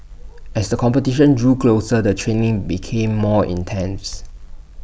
as the competition drew closer the training became more intense